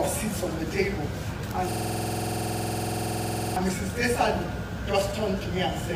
of seats on the table, and and Mrs. Desan just turned to me and